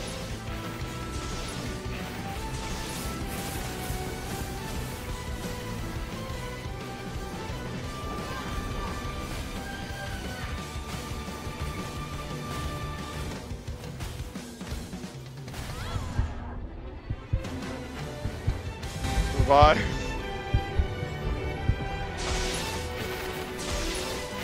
survive.